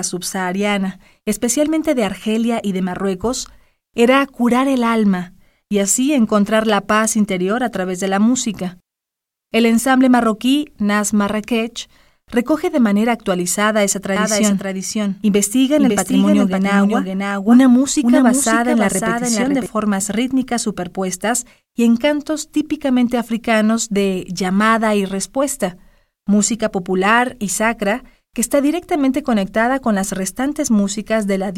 subsahariana, especialmente de Argelia y de Marruecos, era curar el alma y así encontrar la paz interior a través de la música. El ensamble marroquí Nas Marrakech recoge de manera actualizada esa tradición. Investiga en el patrimonio Genagua una música basada en la repetición de formas rítmicas superpuestas y en cantos típicamente africanos de llamada y respuesta, música popular y sacra que está directamente conectada con las restantes músicas de la